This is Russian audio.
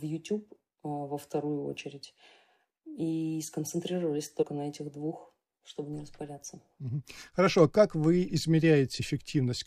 YouTube а, во вторую очередь. И сконцентрировались только на этих двух чтобы не распаляться. Хорошо, а как вы измеряете эффективность